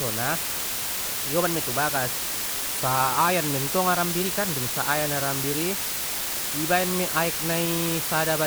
biasona ioban mei tu bagas sa ayan mentong arambir i kan dung sa ayan arambir i i baen mei aek nai sada